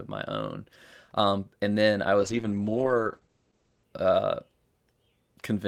of my own, um, and then I was even more. Uh, convinced